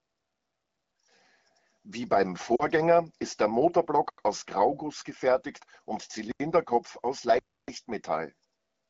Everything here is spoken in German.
Wie beim Vorgänger ist der Motorblock aus Grauguss gefertigt und Zylinderkopf aus Leichtmetall.